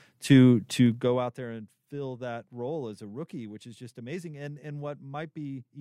to to go out there and fill that role as a rookie, which is just amazing. And and what might be